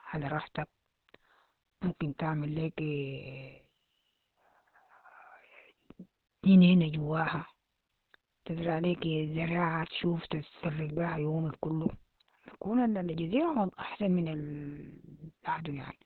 على راحتك، ممكن تعمل ليكي جنينة جواها تزرع ليكي زراعة تشوف تتفرج بيها يومك كلو، تكون الجزيرة- احسن من العدو يعني.